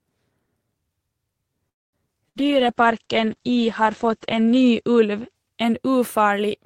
Dyreparken i har fått en ny ulv - en ufarlig